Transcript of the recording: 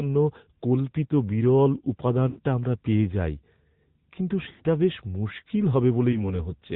জন্য কল্পিত বিরল উপাদানটা আমরা পেয়ে যাই, কিন্তু সেটা বেশ মুশকিল হবে বলেই মনে হচ্ছে।